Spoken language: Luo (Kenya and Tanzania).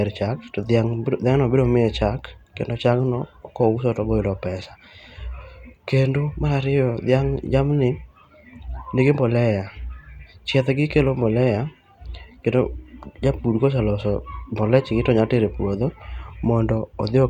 dher chak to dhiang' bro dheno biro miye chak kendo chakgno kouso tobiro yudo pesa. Kendo mar ariyo jamni nigi mbolea. Chiethgi kelo mbolea kendo japur koseloso mbolechgi to nya tere epuodho mondo odhi